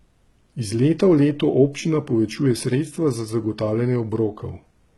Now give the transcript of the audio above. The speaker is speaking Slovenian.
Iz leta v leto občina povečuje sredstva za zagotavljanje obrokov.